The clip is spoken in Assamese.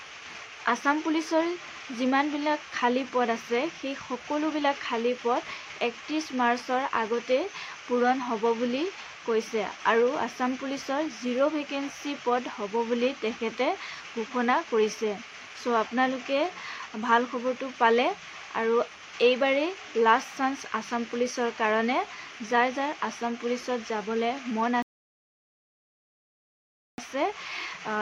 আসাম পুলিচৰ যিমানবিলাক খালী পদ আছে সেই সকলোবিলাক খালী পদ একত্ৰিছ মাৰ্চৰ আগতে পূৰণ হ'ব বুলি কৈছে আৰু আসাম পুলিচৰ জিৰ' ভেকেঞ্চি পদ হ'ব বুলি তেখেতে ঘোষণা কৰিছে চ' আপোনালোকে ভাল খবৰটো পালে আৰু এইবাৰেই লাষ্ট চান্স আসাম পুলিচৰ কাৰণে যাৰ যাৰ আসাম পুলিচত যাবলৈ মন আছে